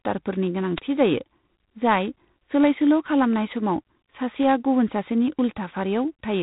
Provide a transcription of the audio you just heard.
सेटारफोरनि गोनांथि जायो, जाय सोलायसोल' खालामनाय समाव सासेया गुबुन सासेनि उल्था फारियाव थायो।